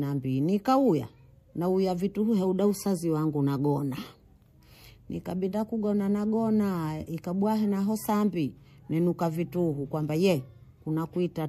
na mbili, nikauya, nauya vituhu heuda usazi wangu nagona, nkabinda kugona, nagonaaa ikabwaha henaho saa mbili nenukaa vituhu kwamba yee kuna kuita